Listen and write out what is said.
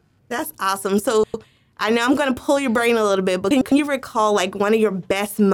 That's awesome. So I know I'm going to pull your brain a little bit, but can you recall like one of your best